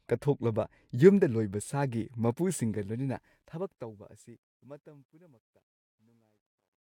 ꯀꯠꯊꯣꯛꯂꯕ ꯌꯨꯝꯗ ꯂꯣꯏꯕ ꯁꯥꯒꯤ ꯃꯄꯨꯁꯤꯡꯒ ꯂꯣꯏꯅꯅ ꯊꯕꯛ ꯇꯧꯕ ꯑꯁꯤ ꯃꯇꯝ ꯄꯨꯝꯅꯃꯛꯇ ꯅꯨꯡꯉꯥꯏꯕ ꯐꯥꯎꯏ꯫